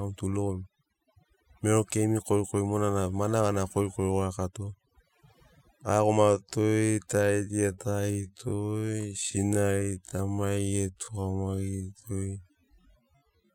gomi tu logo mero keimi korikori monana managana korikori go rakato. Ga iagomato tari tu ge tagito goi sinari tamari ge tugamagirito goi